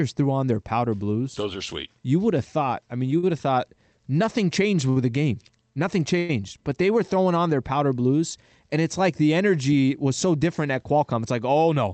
threw on their powder blues, those are sweet. You would have thought. I mean, you would have thought nothing changed with the game. Nothing changed, but they were throwing on their powder blues, and it's like the energy was so different at Qualcomm. It's like, oh no,